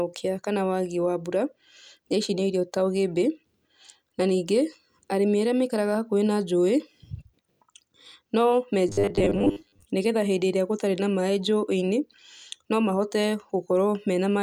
ũkia kana waagi wa mbura, na ici nĩ irio ta ũgĩmbi, na ningĩ arĩmi arĩa maikaraga hakuhĩ na njũi, no menje ndemu, nĩgetha hĩndĩ ĩrĩa gũtarĩ na maĩ njũĩ-inĩ, no mahote gũkorwo mena maĩ